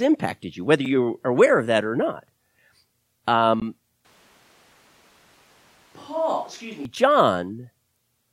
impacted you, whether you're aware of that or not. Um, Paul, excuse me, John,